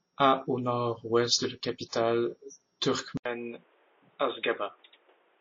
à au nord-ouest de la capitale turkmène Aşgabat.